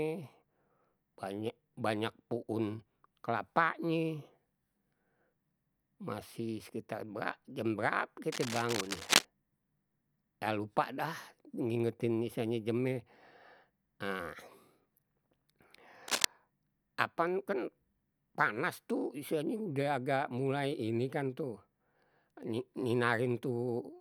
banyak, banyak puun kelapanye, masih sekitar berap jam berape kita bangun ye. Ya lupa dah, ngingetin istilahnye jamnye. Nah apan kan panas tuh istilahnye udah mulai ini kan tuh, nyin nyinarin tuh